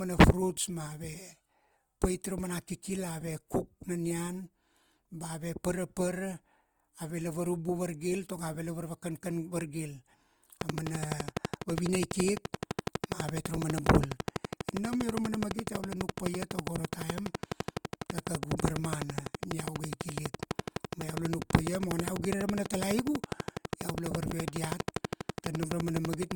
mana fruits ma ave pait ra mana kikil ave kuk na nian ba ave parapara, avela varubu vargil togo ave la varva kankan vargil. Amana vavina ikik, ma avet ra mana bul. Nam ia ra mana magit iau la nuk paia togo ra taem, ta kaugu barmana, ni iau ga ikilik. Ma iau la nuk paia ma ona iau gire ra mana talaigu, iau la varve diat tanam ra umana magit